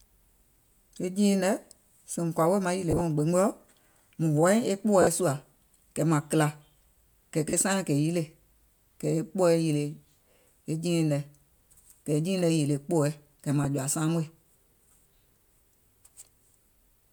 E jìiiŋ nɛ, sèèùm kɔ̀à wèè maŋ yìlè kpòòɛ, mùŋ hɔ̀ɔìŋ kpòòɛ sùà, kɛ̀ mȧŋ kìlà, kɛ̀ ke saaàŋ kè yilè, kɛ̀ kpòòɛ yìlè jìiiŋ nɛ, kɛ̀ jìiiŋ nɛ yìlè kpòòɛ kɛ̀ mȧŋ jɔ̀à saaŋ muìŋ.